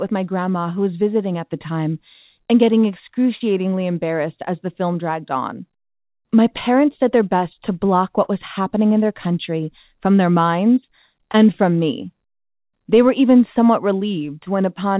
with my grandma, who was visiting at the time, and getting excruciatingly embarrassed as the film dragged on. My parents did their best to block what was happening in their country from their minds and from me. They were even somewhat relieved when, upon